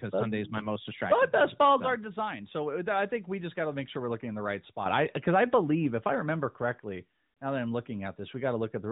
because Sunday is my most distracting. But best balls so. are designed. So uh, I think we just got to make sure we're looking in the right spot. I, because I believe, if I remember correctly, now that I'm looking at this, we got to look at the